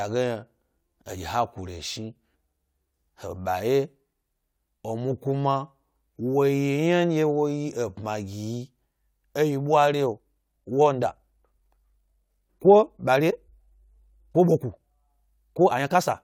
he yi ɓwaye emu kuma wo yi yna nɛye wo yi epma g iyi e. yi bwari o. wanda, ko bare, ko soku ko ayna kasa